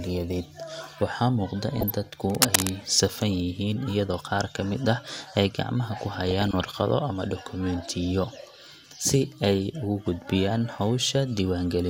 maaliyadeed. Waxaa muuqda in dadku ay safan yihiin, iyadoo qaar ka mid ah ay gacmaha ku hayaan warqado ama dukumiintiyo si ay ugu gudbiyaan hawsha diiwaangelinta.